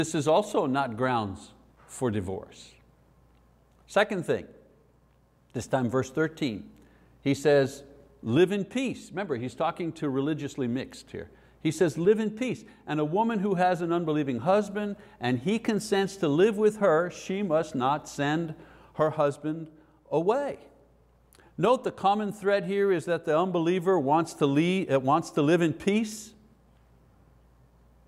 this is also not grounds for divorce. Second thing, this time verse 13, he says, live in peace. Remember, he's talking to religiously mixed here. He says, live in peace. And a woman who has an unbelieving husband and he consents to live with her, she must not send her husband away. Note the common thread here is that the unbeliever wants to, lead, uh, wants to live in peace.